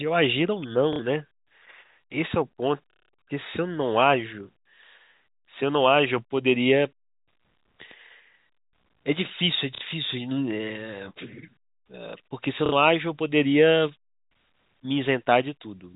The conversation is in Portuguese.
de eu agir ou não, né? Esse é o ponto. Porque se eu não ajo, se eu não ajo, eu poderia. É difícil, é difícil. não- é, Porque se eu não ajo, eu poderia me isentar de tudo,